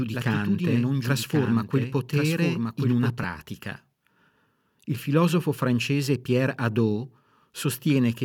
L'attitudine non giudicante trasforma quel potere in una pratica. Il filosofo francese Pierre Hadot sostiene che